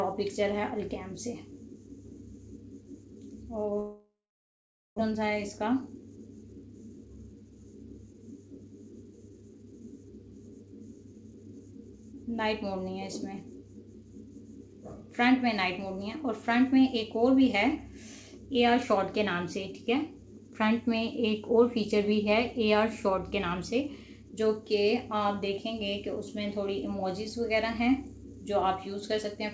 raw picture है अलकैम से और जौन सा है इसका नाइट मोड नहीं है इसमें फ्रंट में नाइट मोड नहीं है और फ्रंट में एक और भी है ए आर शॉर्ट के नाम से ठीक है फ्रंट में एक और फीचर भी है ए आर शॉर्ट के नाम से जो कि आप देखेंगे कि उसमें थोड़ी इमोजीज वगैरह हैं जो आप यूज़ कर सकते हैं